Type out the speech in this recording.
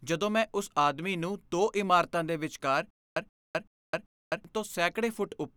ਜਦੋਂ ਮੈਂ ਉਸ ਆਦਮੀ ਨੂੰ ਦੋ ਇਮਾਰਤਾਂ ਦੇ ਵਿਚਕਾਰ ਤੋਂ ਸੈਂਕੜੇ ਫੁੱਟ ਉੱਪਰ